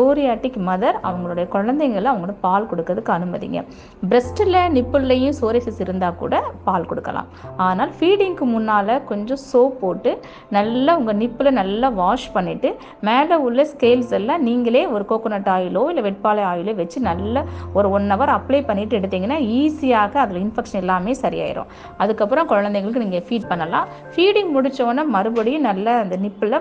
psoriatic mother அவங்களுடைய குழந்தைங்களை அவங்களுக்கு பால் கொடுக்கறதுக்கு அனுமதிங்க பிரெஸ்ட்டில் நிப்புள்லையும் சோரிசஸ் இருந்தால் கூட பால் கொடுக்கலாம் ஆனால் ஃபீடிங்க்கு முன்னால் கொஞ்சம் சோப் போட்டு நல்லா உங்கள் நிப்பில் நல்லா வாஷ் பண்ணிவிட்டு மேலே உள்ள ஸ்கேல்ஸ் எல்லாம் நீங்களே ஒரு கோகோனட் ஆயிலோ இல்லை வெட்பாலை ஆயிலோ வச்சு நல்லா ஒரு ஒன் ஹவர் அப்ளை பண்ணிவிட்டு எடுத்தீங்க கொடுத்தீங்கன்னா ஈஸியாக அதில் இன்ஃபெக்ஷன் எல்லாமே சரியாயிடும் அதுக்கப்புறம் குழந்தைங்களுக்கு நீங்கள் ஃபீட் பண்ணலாம் ஃபீடிங் முடித்தோடனே மறுபடியும் நல்லா அந்த நிப்பில்